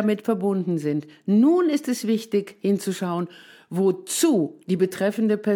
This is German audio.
damit verbunden sind, nun ist es wichtig hinzuschauen, wozu die betreffende